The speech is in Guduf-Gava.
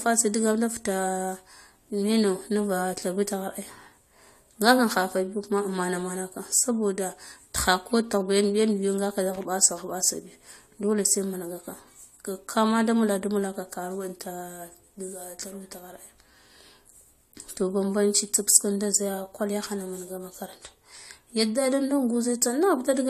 fataa adigilda fitah mbine nuva thir witgha ai ngaka khaka bi kuma mamanaka saboda tigha ko tghga yan yan biyo ghuɓasa ghuɓasa bi dole se menga ka ka kama muladu mulaka karuwe inta ndiga thirwitgha ai to banbanci tsib ngindi de ya ziyaghana kwal man makaranta ya dada in gwuza nude naghba da